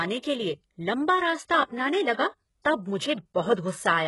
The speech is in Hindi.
पाने के लिए लंबा रास्ता अपनाने लगा तब मुझे बहुत गुस्सा